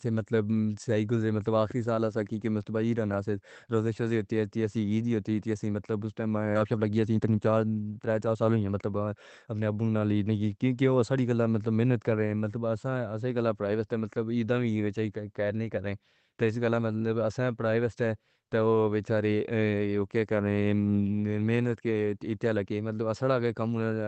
اسے مطلب سیاہی گذرے مطلب آخری سال سا کی کے مطلب ہی رہنا سے روزے شوزے ہوتی ہے ایسی چیزیں ہوتی ہیں ہم مطلب اس ٹائم میں جاب شپ لگی ہوئی ہے تکن چار تین چار سال ہوئے ہیں مطلب اپنے ابو نال کی وہ سڑی گل مہلت کر رہے ہیں مطلب اسی گلا پڑھائے راستے مطلب ہی نہیں کریں تو اس گالے میں پڑھائے راستے تے وہ بیچاری کہ کریں محنت کی مطلب کم سے